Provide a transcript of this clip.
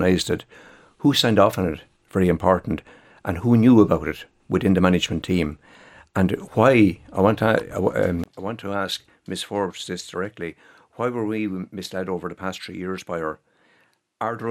organised it? Who signed off on it? Very important, and who knew about it within the management team? And why? I want to um, I want to ask Miss Forbes this directly. Why were we misled over the past three years by her? Are there